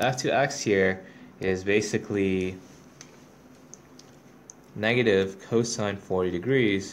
f2x here is basically negative cosine 40 degrees